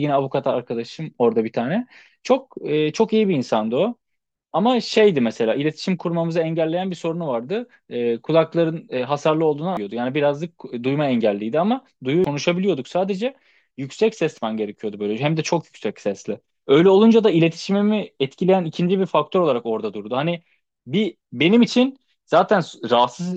yine avukat arkadaşım orada bir tane. Çok e, çok iyi bir insandı o. Ama şeydi mesela iletişim kurmamızı engelleyen bir sorunu vardı. Ee, kulakların e, hasarlı olduğundan duyuyordu. Yani birazcık ku- duyma engelliydi ama duyu, konuşabiliyorduk sadece. Yüksek sesle konuşman gerekiyordu böyle. Hem de çok yüksek sesle. Öyle olunca da iletişimimi etkileyen ikinci bir faktör olarak orada durdu. Hani bir benim için zaten s- rahatsız